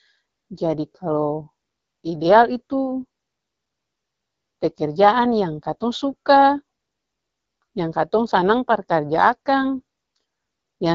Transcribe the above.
jadi kalu ideal itu pekerjaan yang katong suka, yang katong sanang par karja akang, yang